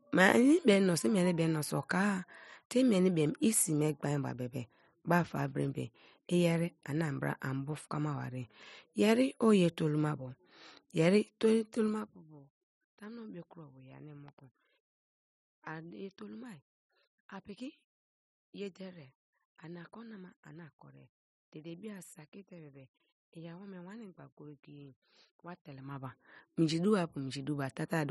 i be menso, i meni be menso oko-a te i beem i sii me gbain ba be be bafa be ren be i yeri ani anbraan bufakama barie. Yeri o ye tolomaba, yeri ye tolomapubu tamuno be kro bie yer ani mokie a ye toloma a piki ye deriar ama korinama ani koria. Dede bio a saki te bebe i awome wani gba go-go-ye we telemaba, minji duba-pu minji dupa, ta tari a